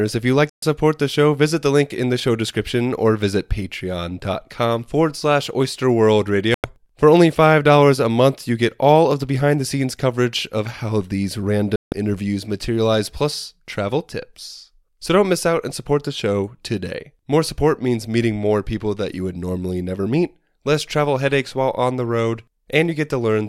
If you'd like support the show, visit the link in the show description or visit patreon.com forward slash Oyster World Radio. For only $5 a month, you get all of the behind the scenes coverage of how these random interviews materialize, plus travel tips. So don't miss out and support the show today. More support means meeting more people that you would normally never meet, less travel headaches while on the road, and you get to learn